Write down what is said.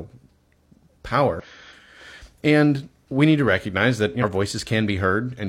power. And we need to recognize that you our voices can be heard and